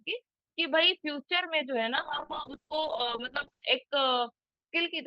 की कि भाई फ्यूचर में जो है ना हम उसको अ, मतलब एक स्किल की